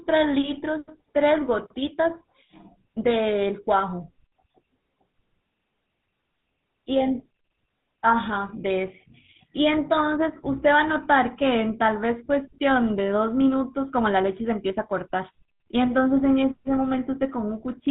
tres litros, tres gotitas del cuajo. Y en Ajá, de ese. Y entonces usted va a notar que en tal vez cuestión de dos minutos, como la leche se empieza a cortar. Y entonces en ese momento usted con un cuchillo